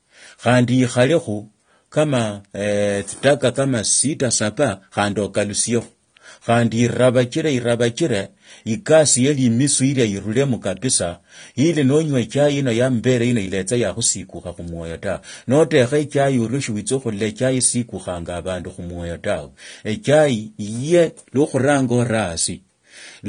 khandi okalusiekho khandi irabachile egas ya limisi iliya iruramo kabisa ili nonywe echai ino ya ambere iletsa yakhusikukha khumwoyo tawe notakha echai oivo siwutsa khulota echai iiye lwo khuranga ore hasilwa